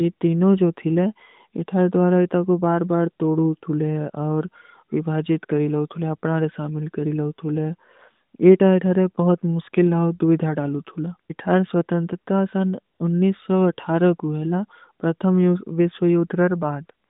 ଇତୀନୋଂ ଜୋ ଥୀଲେ, ଇତାରେ ଦ୍ଵାରା ଇତା କୋ ବାର ବାର ତୋଡୂ ଥୁଲେ। ଔର ଵିଭାଜିତ କରୀ ଲୋ ଥୁଲେ, ଅପନାର ସାମିଲ କରୀ ଲୋ ଥୁଲେ। ଇତା ଇତାରେ ବହୁତ ମୁଶ୍କିଲ ଲାଵ ଦୁଵିଧା ଡାଲୂ ଥୁଲା। ଇତାରେ ସ୍ଵତଂତିତ୍ତା ସନ ଉନିସ୍ଵ ଅଥାର ଗୁହେଲା ପ୍ରତମ ଵିଶ୍ଵ ଯୂଦ୍ରର ବାଦ।